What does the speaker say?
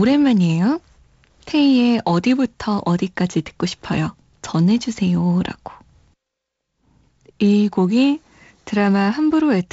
오랜만이에요. 테이의 어디부터 어디까지 듣고 싶어요. 전해주세요. 라고. 이 곡이 드라마 함부로